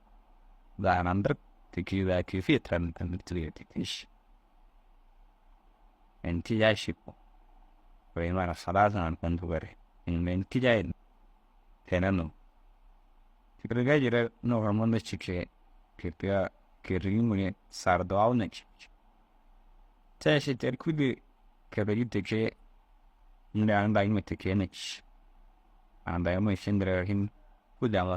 zaga hanandirig ti kee zaga kêefiye tiran ninda nûrtugire ti kee ši. Ini kijai ši koo mire inuu ini mire ini kijai ferege num. Ferege jirer nufura munda cikire ti kaa kêregi mire sarduwa u na cii. Te ši te ru kûlli kêregi ti kee inda aŋ daguma ti kee na cii. Aŋ daguma ši ndirigaa înni?